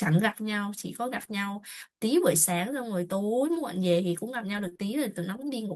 chẳng gặp nhau chỉ có gặp nhau tí buổi sáng xong rồi tối muộn về thì cũng gặp nhau được tí rồi tụi nó cũng đi ngủ